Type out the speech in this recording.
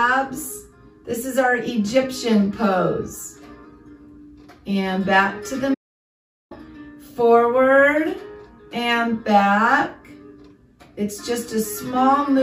abs. This is our Egyptian pose. And back to the forward and back. It's just a small